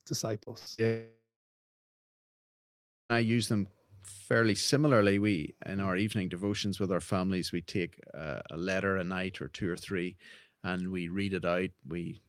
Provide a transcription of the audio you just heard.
disciples. I use them fairly similarly. We, in our evening devotions with our families, we take uh, a letter a night or two or three and we read it out. We